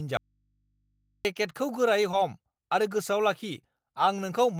हिन्जाव! रेकेटखौ गोरायै हम आरो गोसोआव लाखि आं नोंखौ